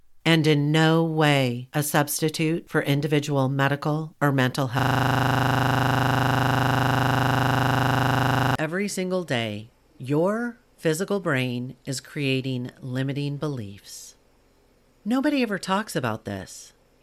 and in no way a substitute for individual medical or mental health every single day, your physical brain is creating limiting beliefs. Nobody ever talks about this.